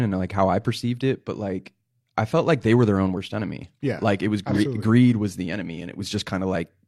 and like how I perceived it, but like I felt like they were their own worst enemy. Yeah, like it was gre- greed was the enemy, and it was just kind of like